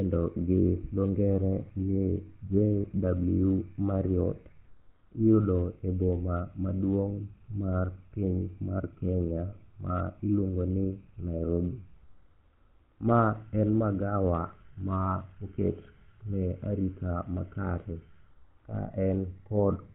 idendo gi dho ngere ni JW MARRIOTT iyudo e boma maduong' mar piny mar Kenya ma iluongo ni Nairobi. Ma en magawa ma oketne arita makare ka en kod